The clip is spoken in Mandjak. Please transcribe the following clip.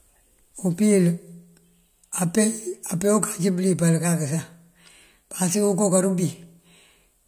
umpí yël apee wukac bëlípal kak sá. Pasëk okoo karubí